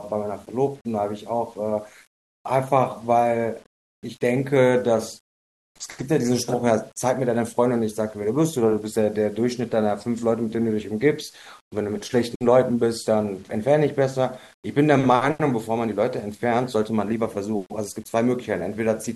bei meiner Verlobten, da habe ich auch äh, einfach, weil ich denke, dass Es gibt ja diesen Spruch, ja, zeig mir deine Freunde und ich sage, wer du bist, oder du bist ja der Durchschnitt deiner fünf Leute, mit denen du dich umgibst. Und wenn du mit schlechten Leuten bist, dann entferne dich besser. Ich bin der Meinung, bevor man die Leute entfernt, sollte man lieber versuchen. Also es gibt zwei Möglichkeiten. Entweder zieht